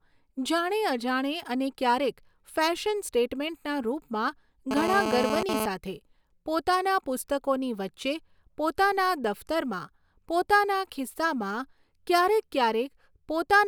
જાણે અજાણે અને ક્યારેક ફૅશન સ્ટેટમેન્ટના રૂપમાં ઘણા ગર્વની સાથે પોતાના પુસ્તકોની વચ્ચે, પોતાના દફ્તરમાં, પોતાના ખિસ્સામાં, ક્યારેક ક્યારેક પોતાના